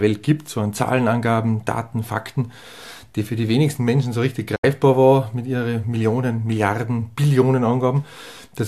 Welt gibt, so an Zahlenangaben, Daten, Fakten, die für die wenigsten Menschen so richtig greifbar war, mit ihren Millionen, Milliarden, Billionen Angaben, dass